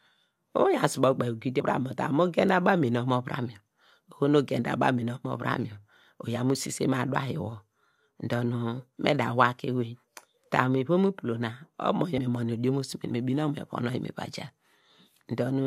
uyan su bo kpei ugi di ovuram yor uta mu gen abane ovuram yor, oho nu ugen de aba mene ovuram uya mu sise mu adu ayi wor dor me da wa ke ewey ta mu ivom uplo na omo yor nu mon yor odiomosumen, nu binen okunu nu von oyi mi va jaa dor nu